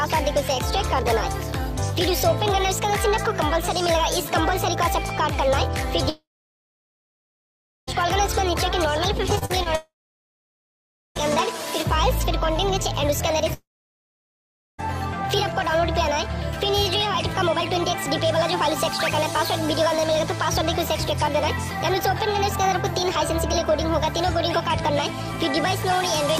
password देखो इसे extract कर देना है वीडियो से ओपन करना है उसके बाद आपको कंपलसरी मिलेगा इस कंपलसरी को आपको काट करना है फिर स्क्रॉल करना है उसको नीचे के नॉर्मल पर फिर सीधे नॉर्मल के अंदर फिर फाइल्स फिर कंटेंट नीचे एंड उसके अंदर इस फिर आपको डाउनलोड पे आना है फिर ये जो है वाइट का मोबाइल ट्वेंटी एक्स डीपे वाला जो फाइल से एक्सट्रैक्ट करना है पासवर्ड वीडियो अंदर मिलेगा तो पासवर्ड देखो उसे एक्सट्रैक्ट कर देना है ओपन करना है उसके अंदर आपको तीन हाई सेंस के लिए कोडिंग होगा तीनों कोडिंग को काट करना है डिवाइस में होनी एंड्रॉइड